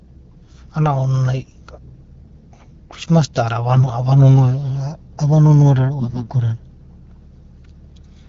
a’adinai ounani christmas da a’va nonoa da roa’va ago dada.